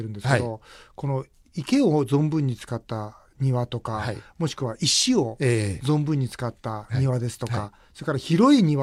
るんですけど、はい、この池を存分に使った庭とか、はい、もしくは石を存分に使った庭ですとか、えーはい、それから広い庭